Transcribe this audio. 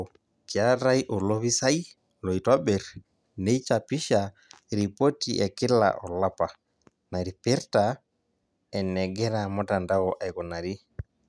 keetai olopisai loitobirr neichapisha ripoti ekila olapa, naipirta enegira mtandao aikunari.